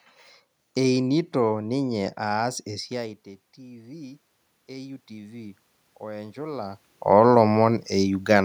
Einito ninye aas esiai te tivii e UTV oe njula oo lomon e Uganda